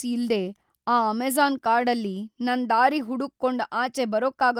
ಇಲ್ದೇ ಆ ಅಮೆಜಾ಼ನ್ ಕಾಡಲ್ಲಿ ನಾನ್‌ ದಾರಿ ಹುಡುಕ್ಕೊಂಡ್‌ ಆಚೆ ಬರಕ್ಕಾಗತ್ತೋ